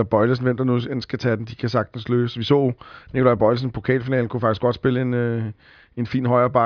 Bøjlesen, hvem der nu end skal tage den, de kan sagtens løse. Vi så Nikolaj Bøjlesen pokalfinalen, kunne faktisk godt spille en, øh, en fin højre bak,